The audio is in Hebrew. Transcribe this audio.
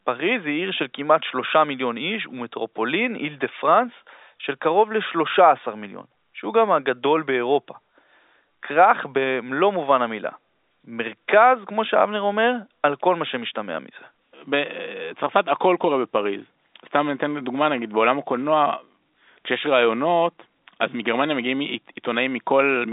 פריז היא עיר של כמעט שלושה מיליון איש, ומטרופולין, איל דה פרנס, של קרוב לשלושה עשר מיליון, שהוא גם הגדול באירופה. כרך במלוא מובן המילה. מרכז, כמו שאבנר אומר, על כל מה שמשתמע מזה. בצרפת הכל קורה בפריז. סתם ניתן דוגמה, נגיד, בעולם הקולנוע, כשיש רעיונות, אז מגרמניה מגיעים עיתונאים מכל,